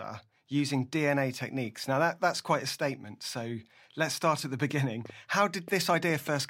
using DNA techniques. Now, that, that's quite a statement. So let's start at the beginning. How did this idea first